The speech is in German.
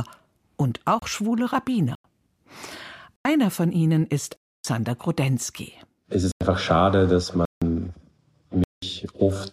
und auch schwule Rabbiner. Einer von ihnen ist Alexander Grudensky. Es ist einfach schade, dass man mich oft